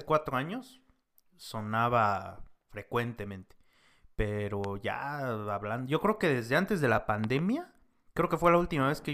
cuatro años, sonaba frecuentemente. Pero ya hablando, yo creo que desde antes de la pandemia, creo que fue la última vez que